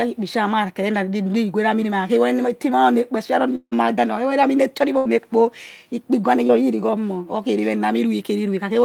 khi ikpisha ma ke re na ni irighori enamire̱ ma kha khe na ne eni eti ma nor neh expecially oni amanda na or kha rore ene ti or ri wor nekpor ikpi guwa neh your wor oni irighor mor okhe ri weh na meh he ri khei ri ra he kha kho